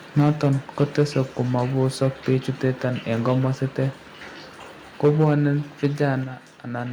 noton kotesen komabosak bek chutetan eng komasitet, kobwane vijana anan